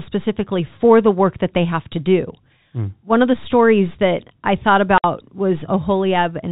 specifically for the work that they have to do. Mm. One of the stories that I thought about was Oholiab